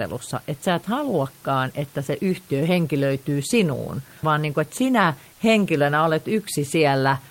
ajattelussa, että sä et haluakaan, että se yhtiö henkilöityy sinuun, vaan niin kuin, että sinä henkilönä olet yksi siellä